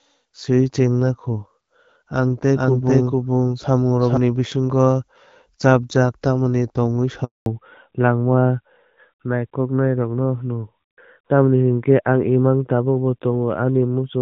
swui chengya kho. Ang tei kubun samungrokni bisingo chapjak tamo tongwui samung langma naikoknai rok nw hino. Tamoni hinkhe ang imang tabukbo tongo. Ang